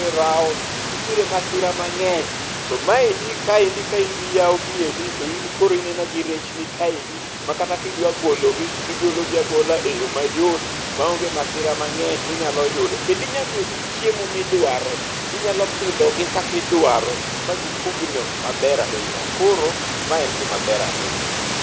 rawo, nitiere masira mang'eny. To maendi kaendi ka in gi yawo giendi to in koro in aina gi rechni kaendi makata ka idwa gologi to igologi agola e yo mayot maonge masira mang'eny ma inyalo yudo. Kendo inyalo miyo gi chiemo midwaro. Inyalo pidho gi kaka idwaro ma gipugno maber ahinya. Koro ma en gima ber ahinya.